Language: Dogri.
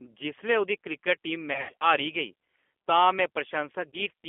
जिसलै उʼदी क्रिकट टीम मैच हारी गेई तां में प्रशंसक गी टी.